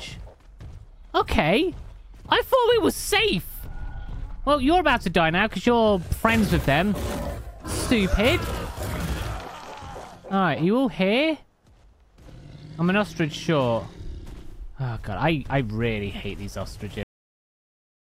Okay. I thought we were safe. Well, you're about to die now because you're friends with them. Stupid. Alright, you all here? I'm an ostrich short. Oh, God. I, I really hate these ostriches.